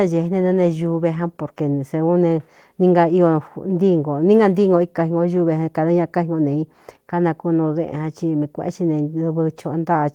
ningañēe ne ne ne ñuve án porke sāun ne ni na ío ntíi nkō níngantíi ngo í kai nko ñúve n kāda ñaa kái ngó nē i kanakú nuu deꞌen jan ci mii kuēꞌéen ci ne dɨvɨ choꞌo ntáa